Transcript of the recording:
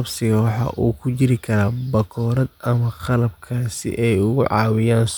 qabsiga waxaa ku jiri kara bakoorad ama qalab kale si ay uga caawiyaan